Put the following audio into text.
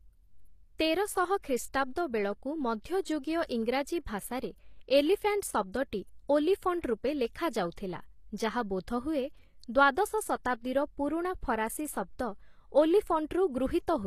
ତେରଶହ ଖ୍ରୀଷ୍ଟାବ୍ଦ ବେଳକୁ ମଧ୍ୟଯୁଗୀୟ ଇଂରାଜୀ ଭାଷାରେ ଏଲିଫ୍ୟାଣ୍ଟ୍ ଶବ୍ଦଟି 'ଓଲିଫଣ୍ଟ' ରୂପେ ଲେଖାଯାଉଥିଲା ଯାହା ବୋଧହୁଏ, ଦ୍ୱାଦଶ ଶତାବ୍ଦୀର ପୁରୁଣା ଫରାସୀ ଶବ୍ଦ 'ଓଲିଫଣ୍ଟ'ରୁ ଗୃହୀତ